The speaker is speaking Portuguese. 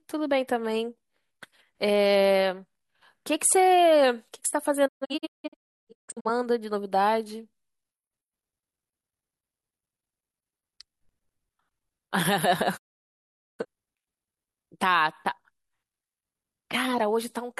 tudo bem também. É... O que que você, o que que você tá fazendo aí? O que que você manda de novidade? Tá, tá. Cara, hoje tá um